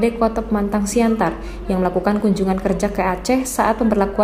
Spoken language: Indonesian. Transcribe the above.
Kota Pemantang Siantar yang melakukan kunjungan kerja ke Aceh saat pemberlakuan